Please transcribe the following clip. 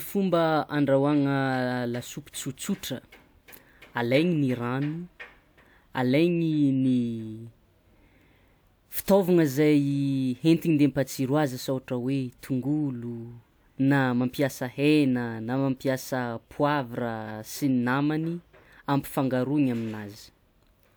fomba andrahoana lasopy tsotsotra, alaigny ny rano, alaigny ny fitaovana zay hentiny nde hampatsiro azy asa ohatra hoe tongolo na mampiasa hena na mampiasa poavra sy ny namany ampifangarony aminazy.